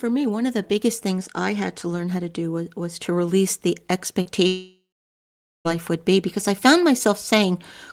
for me, one of the biggest things I had to learn how to do was, was, to release the expectations life would be because I found myself saying